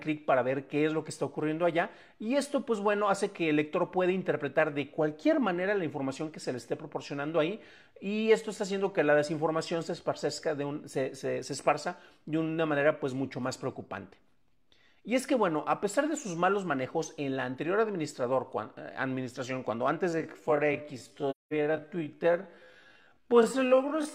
clic para ver qué es lo que está ocurriendo allá. Y esto, pues bueno, hace que el lector pueda interpretar de cualquier manera la información que se le esté proporcionando ahí. Y esto está haciendo que la desinformación se, esparzca de se, esparza de una manera pues mucho más preocupante. Y es que, bueno, a pesar de sus malos manejos en la anterior administrador, eh, administración, cuando antes de que fuera X todavía era Twitter, pues se logró